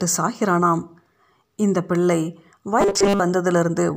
சாகிறானாம் இந்த பிள்ளை வயிற்றில் வந்ததிலிருந்து